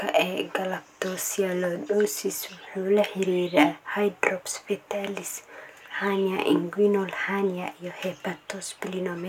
ee galactosialidosis wuxuu la xiriiraa hydrops fetalis, hernia inguinal hernia, iyo hepatosplenomegaly.